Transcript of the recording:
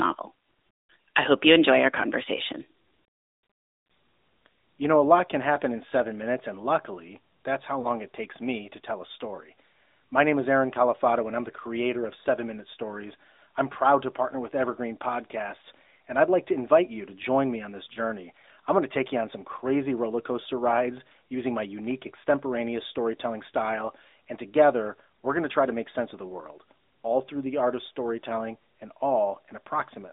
novel. I hope you enjoy our conversation. You know, a lot can happen in seven minutes, and luckily, that's how long it takes me to tell a story. My name is Aaron Califato, and I'm the creator of Seven Minute Stories. I'm proud to partner with Evergreen Podcasts and I'd like to invite you to join me on this journey. I'm going to take you on some crazy roller coaster rides using my unique extemporaneous storytelling style, and together we're going to try to make sense of the world, all through the art of storytelling and all in approximately